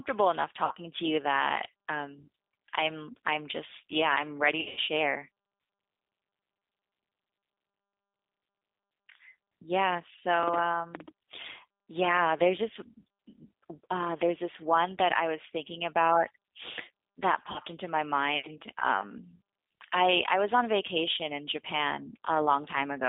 comfortable enough talking to you that um I'm I'm just yeah, I'm ready to share. Yeah, so um yeah, there's just Uh, there's this one that I was thinking about that popped into my mind. Um, I I was on vacation in Japan a long time ago,